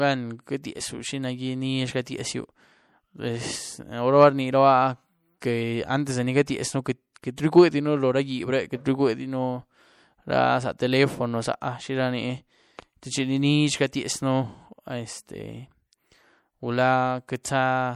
gan' gatyiezyu, xi nagí nizh gatyiezyu? Puez or or ni rniraba áh antes de ni gatyiezyën queityru igwuediën loóh ra gyiéb re queity igwuediën ra za telefono, za zhirani te chini nizh gatyiezyën, este, gula